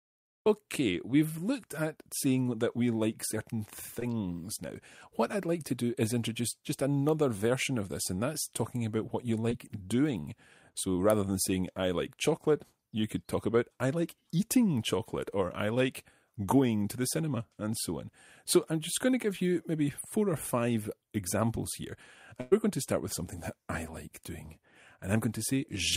Okay, we've looked at saying that we like certain things now. What I'd like to do is introduce just another version of this, and that's talking about what you like doing. So rather than saying, I like chocolate, you could talk about, I like eating chocolate, or I like going to the cinema, and so on. So I'm just going to give you maybe four or five examples here, and we're going to start with something that I like doing. And I'm going to say,